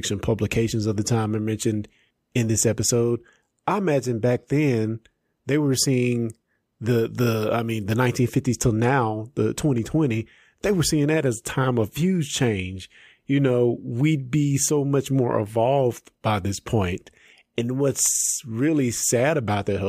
fiction publications of the time are mentioned in this episode i imagine back then they were seeing the the I mean the 1950s till now, the 2020, they were seeing that as a time of huge change. You know, we'd be so much more evolved by this point. And what's really sad about that